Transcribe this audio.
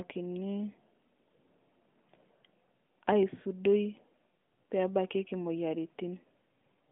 petumokini aisudoi pebakieki moyiaritin